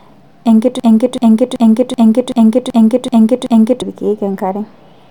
Enkitushulakinoto irkiek enkare.